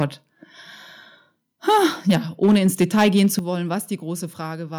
ja, ohne ins Detail gehen zu wollen, was die große Frage